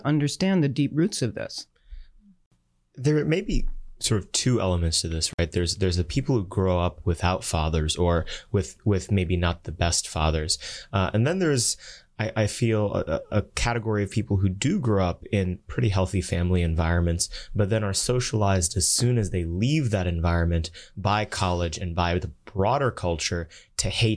understand the deep roots of this. There may be sort of two elements to this, right? There's there's the people who grow up without fathers or with with maybe not the best fathers, uh, and then there's I, I feel a, a, category of people who do grow up in pretty healthy family environments, but then are socialized as soon as they leave that environment by college and by the broader culture to hate